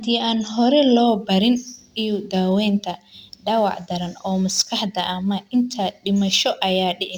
aan hore loo baarin iyo daawaynta, dhaawac daran oo maskaxda ah ama xitaa dhimasho ayaa dhici